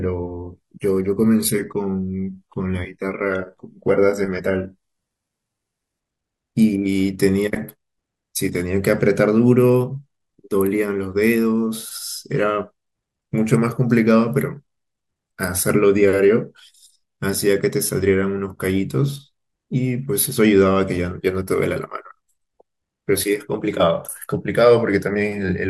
pero yo, yo comencé con, con la guitarra con cuerdas de metal y tenía, si tenía que apretar duro, dolían los dedos, era mucho más complicado, pero hacerlo diario hacía que te salieran unos callitos y pues eso ayudaba a que ya, ya no te duela la mano. Pero sí es complicado, es complicado porque también el, el